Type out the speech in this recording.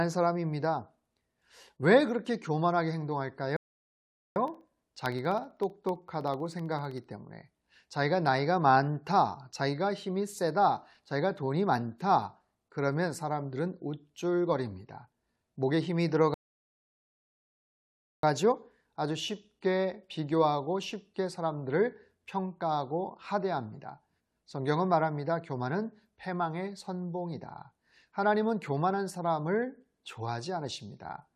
사람입니다. 왜 그렇게 교만하게 행동할까요? 자기가 똑똑하다고 생각하기 때문에. 자기가 나이가 많다, 자기가 힘이 세다, 자기가 돈이 많다, 그러면 사람들은 우쭐거립니다. 목에 힘이 들어가죠? 아주 쉽게 비교하고 쉽게 사람들을 평가하고 하대합니다. 성경은 말합니다. 교만은 패망의 선봉이다. 하나님은 교만한 사람을 좋아하지 않으십니다.